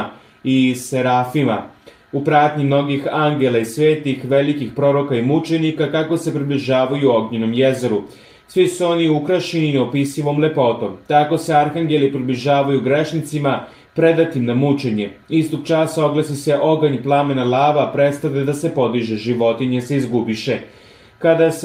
i serafima, u pratnji mnogih angela i svetih, velikih proroka i mučenika kako se približavaju ognjenom jezeru. Svi su oni ukrašeni neopisivom lepotom. Tako se arhangeli približavaju grešnicima predatim na mučenje. Istog časa oglasi se oganj plamena lava, prestade da se podiže, životinje se izgubiše. Kada se